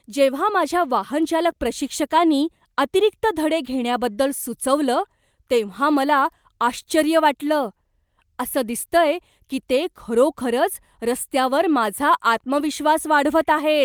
जेव्हा माझ्या वाहनचालक प्रशिक्षकानी अतिरिक्त धडे घेण्याबद्दल सुचवलं तेव्हा मला आश्चर्य वाटलं. असं दिसतंय की ते खरोखरच रस्त्यावर माझा आत्मविश्वास वाढवत आहेत.